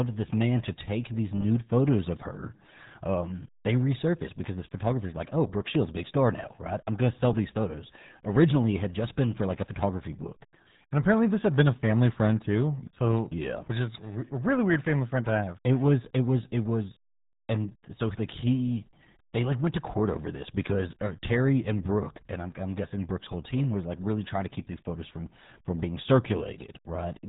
this man to take these nude photos of her. Um, they resurfaced because this photographer is like, oh, Brooke Shields, big star now, right? I'm gonna sell these photos. Originally, it had just been for like a photography book. And apparently, this had been a family friend too. So yeah, which is a really weird family friend to have. It was. It was. It was and so like he they like went to court over this because uh, Teri and Brooke and I'm, I'm guessing Brooke's whole team was like really trying to keep these photos from from being circulated, right?